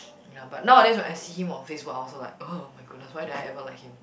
ya but nowadays when I see him on Facebook I also like !ugh! my goodness why did I ever like him